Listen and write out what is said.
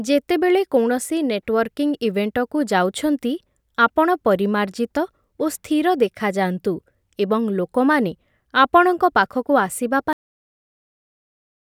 ଯେତେବେଳେ କୌଣସି ନେଟୱର୍କିଂ ଇଭେଣ୍ଟକୁ ଯାଉଛନ୍ତି, ଆପଣ ପରିମାର୍ଜିତ ଓ ସ୍ଥିର ଦେଖାଯାନ୍ତୁ ଏବଂ ଲୋକମାନେ ଆପଣଙ୍କ ପାଖକୁ ଆସିବାପାଇଁ